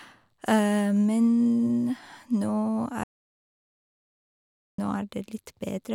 Men nå nå er det litt bedre.